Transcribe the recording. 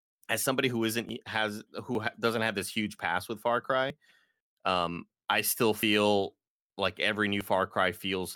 as somebody who isn't has who ha- doesn't have this huge pass with Far Cry, um, I still feel like every new Far Cry feels